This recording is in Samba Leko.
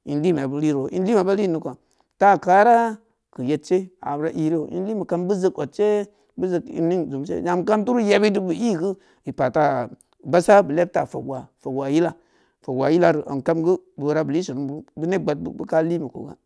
nleemeyu buo lee ro nleemeya ba lee di koo ta karaa ki yed sen abira iiru yo nleeme kam boo jeg odd sen bu jeg nin neng zoog sey nyam kam turo yebbidi be jigu bu patta basaa bu leb ta fog waa fog waa yillu, fog waa yilla zong kam bura bu lee sunu bu neb gbad bud guu bu kaa lee mekoga